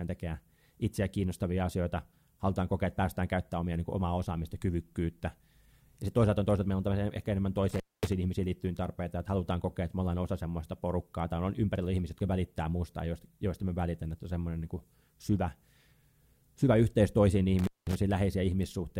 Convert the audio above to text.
tekemään itseä kiinnostavia asioita, halutaan kokea, että päästään käyttämään omia, niin kuin, omaa osaamista, kyvykkyyttä. Ja sitten toisaalta on toisaalta meillä on ehkä enemmän toisiin, toisiin ihmisiin liittyen tarpeita, että halutaan kokea, että me ollaan osa semmoista porukkaa, tai on ympärillä ihmisiä, jotka välittää muusta, joista, joista me välitän, että on semmoinen niin syvä, syvä yhteys toisiin ihmisiin, sellaisia läheisiä ihmissuhteita,